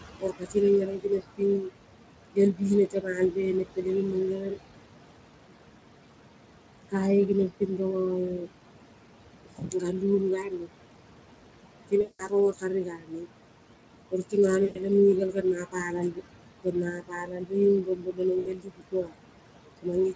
oro pati neng gerel geniong ping gel bine temalbe neng pelenging neng kae geniong ping rongo-e galubu gal neng. Tineng rongo kari gal neng, oro tingone peleng munge gerel ngena palalbe, ngena palalbe ing ruombolo neng gel ipukea. Komange